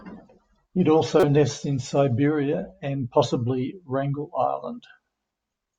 It also nests in Siberia and possibly Wrangel Island.